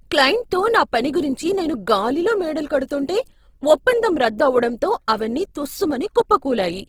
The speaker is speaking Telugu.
క్లయింట్తో నా పని గురించి నేను గాలిలో మేడలు కడుతుంటే, ఒప్పందం రద్దు అవడంతో అవన్నీ తుస్స్ మని కుప్పకూలాయి.